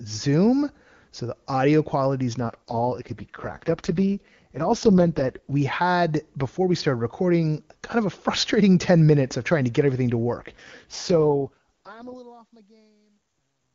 Zoom. So the audio quality is not all it could be cracked up to be. It also meant that we had, before we started recording, kind of a frustrating 10 minutes of trying to get everything to work. So I'm a little off my game, and that